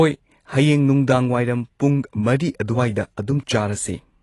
ꯍꯣꯏ ꯍꯌꯦꯡ ꯅꯨꯡꯗꯥꯡꯋꯥꯏꯔꯝ ꯄꯨꯡ ꯃꯔꯤ ꯑꯗꯨꯋꯥꯏꯗ ꯑꯗꯨꯝ ꯆꯥꯔꯁꯦ